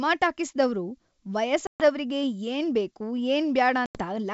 ಟಾಕೀಸ್‌ದವ್ರು ವಯಸ್ಸಾದವ್ರಿಗಿ ಏನ್‌ ಬೇಕು ಏನ್‌ ಬ್ಯಾಡಂತ